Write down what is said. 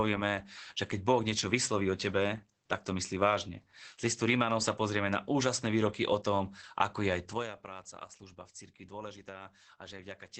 povieme, že keď Boh niečo vysloví o tebe, tak to myslí vážne. Z listu Rímanov sa pozrieme na úžasné výroky o tom, ako je aj tvoja práca a služba v cirkvi dôležitá a že aj vďaka